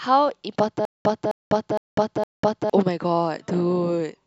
how important oh-my-god dude